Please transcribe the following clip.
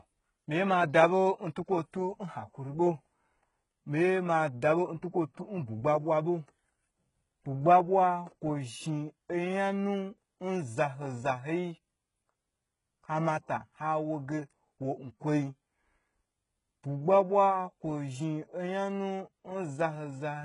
Mii ye ma daɓon twukwo tu n hakwun ɓo, mii ye ma daɓo n twu kwo twu n bwu gba ɓwa ɓo, bwu gba ɓwa, kwo zhni onya nu, n za ho zahoyu kamata, a woge wo nkwoi, bwugba ɓwa kwo zhni onyo nu, n zaho zaho